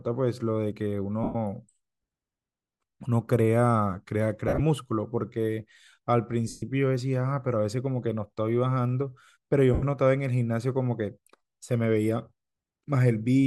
nota pues lo de que uno, uno crea, crea, crea músculo, porque al principio yo decía, ah, pero a veces como que no estoy bajando, pero yo notaba en el gimnasio como que se me veía más el